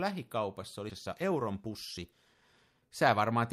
lähikaupassa, oli tarjouksessa euron pussi. Sä varmaan